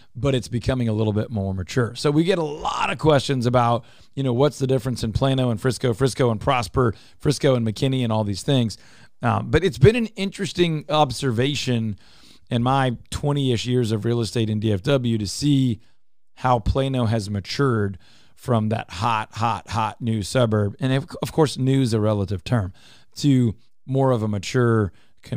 but it's becoming a little bit more mature. So we get a lot of questions about, you know, what's the difference in Plano and Frisco, Frisco and Prosper, Frisco and McKinney, and all these things. Um, but it's been an interesting observation in my 20 ish years of real estate in DFW to see how Plano has matured from that hot, hot, hot new suburb, and if, of course, new is a relative term, to more of a mature